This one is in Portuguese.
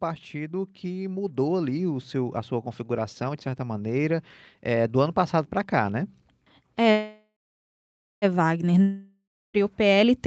partido que mudou ali o seu, a sua configuração, de certa maneira, é, do ano passado para cá, né? É, Wagner, o PL teve esse perfil realmente